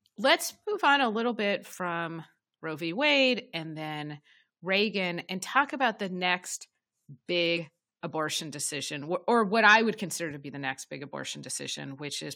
let's move on a little bit from Roe v. Wade and then Reagan and talk about the next big abortion decision, or what I would consider to be the next big abortion decision, which is